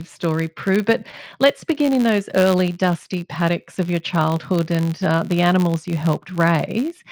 story, Prue, but let's begin in those early dusty paddocks of your childhood and uh, the animals you helped raise.